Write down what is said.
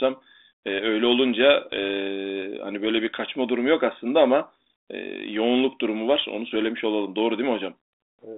E, öyle olunca e, hani böyle bir kaçma durumu yok aslında ama e, yoğunluk durumu var. Onu söylemiş olalım. Doğru değil mi hocam?